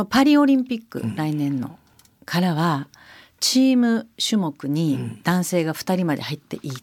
パリオリンピック、うん、来年のからはチーム種目に男性が2人まで入っていい